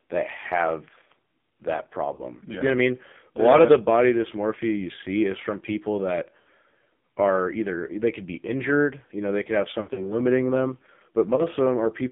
that have that problem. Yeah. You know what I mean? A yeah. lot of the body dysmorphia you see is from people that are either they could be injured, you know, they could have something limiting them, but most of them are people